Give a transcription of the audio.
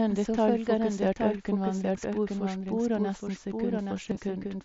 Så følger en detaljfokusert ørkenvandring spor for spor, og nesten sekund for sekund.